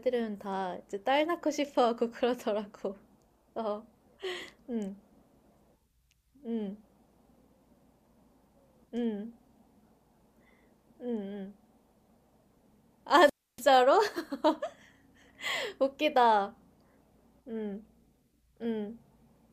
걔네들은 다 이제 딸 낳고 싶어 하고 그러더라고. 어, 응, 응, 응, 응, 응. 아, 진짜로? 웃기다. 응, 응,